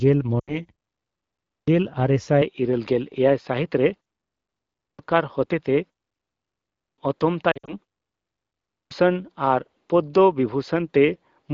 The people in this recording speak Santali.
ᱢᱚᱲᱮ ᱜᱮᱞᱟᱨᱮᱥᱟᱭ ᱤᱨᱟᱹᱞᱜᱮᱞ ᱮᱭᱟᱭ ᱥᱟᱹᱦᱤᱛ ᱨᱮ ᱥᱚᱨᱠᱟᱨ ᱦᱚᱛᱮᱛᱮ ᱚᱛᱚᱢᱛᱟᱭᱚᱢ ᱯᱚᱫᱽᱫᱚᱵᱷᱩᱥᱚᱱ ᱟᱨ ᱯᱚᱫᱽᱫᱚᱵᱤᱵᱷᱩᱥᱚᱱ ᱛᱮᱭ